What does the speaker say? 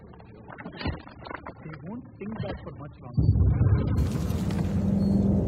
They won't think that for much longer.